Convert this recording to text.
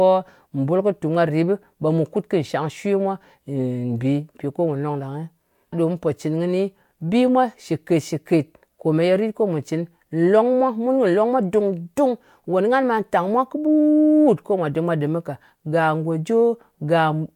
ko bul kɨ tum ka rɨp, ɓe mu kut kɨ nshang shwe mwa mbi, mpì ko wane nlong ɗang-e ɗò mu pò cɨn kɨni. Bi mwa shɨkèt-shɨkèt kòmeye rit ko mu cɨn. Long mwa, mun kɨ nlong mwa dung-dung. Wòn ngan ɓà tàng mwa kɨɓut ko mwa ɗɨmɨ ka. Gà ngòjo, ga